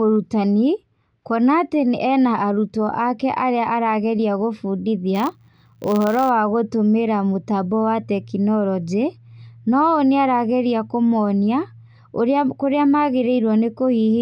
mũrutani, kwona atĩ ena arutwo ake arĩa arageria kũbũndithia ũhoro wa gũtũmĩra mũtambo wa tekinoronjĩ. Noyũ nĩ arageria kũmonia, kũrĩa magĩrĩirwo nĩ kũhihinya,